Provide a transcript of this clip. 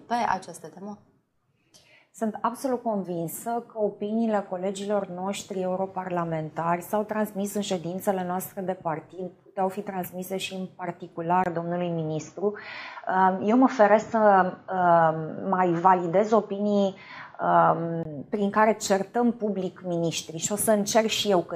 pe această temă? Sunt absolut convinsă că opiniile colegilor noștri europarlamentari s-au transmis în ședințele noastre de partid, puteau fi transmise și în particular domnului ministru. Ehm, eu mă feresc să ehm, mai validez opinii Um, prin care certăm public miniștri și o să încerc și eu când